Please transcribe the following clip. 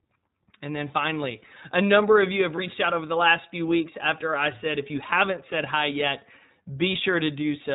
And then finally, a number of you have reached out over the last few weeks after I said, if you haven't said hi yet, be sure to do so.